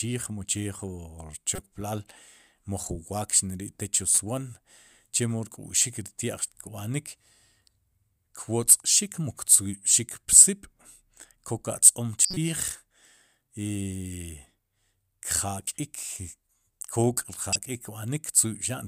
chiij mu che ju chkoplaal mu jun waakx neri'xtel chu swoon chemo xk' xik ri tya'j xtb'anik kwotz'xik mu ktzuyb'xik psib' kok atz'oom chriij, i kjak'iik k'ook rjak'ik kb'anik, ktuyb'xa'n